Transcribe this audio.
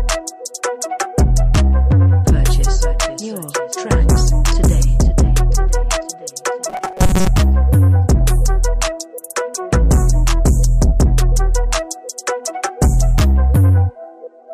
Vibes.